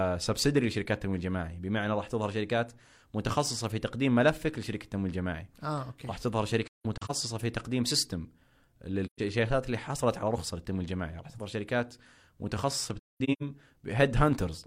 كسبسيدري لشركات التمويل الجماعي بمعنى راح تظهر شركات متخصصه في تقديم ملفك لشركه التمويل الجماعي آه، أوكي. راح تظهر شركات متخصصه في تقديم سيستم للشركات اللي حصلت على رخصه للتمويل الجماعي راح تظهر شركات متخصص بتقديم هيد هانترز